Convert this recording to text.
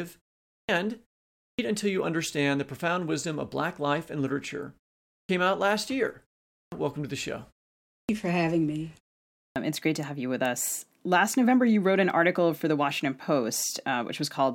and Until You Understand the Profound Wisdom of Black Life and Literature, came out last year. Farah, welcome to the show. you for having me. Um, it's great to have you with us. Last November, you wrote an article for the Washington Post, uh, which was called